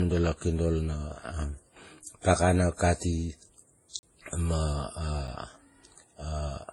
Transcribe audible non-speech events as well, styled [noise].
nundala na kidol na pakana kati ma [hesitation]